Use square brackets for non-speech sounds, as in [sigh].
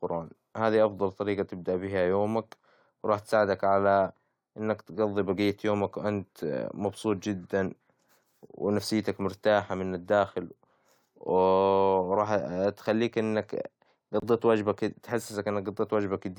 القرآن هذي أفظل طريقة تبدأ بها يومك وراح تساعدك على إنك تقظي بقية يومك وأنت مبسوط جداً ونفسيتك مرتاحة من الداخل و [hesitation] تخليك إنك تقظي واجبك تحسك إنك قظيت واجبك